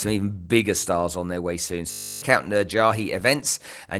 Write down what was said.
some even bigger stars on their way soon. So out Najahi Events and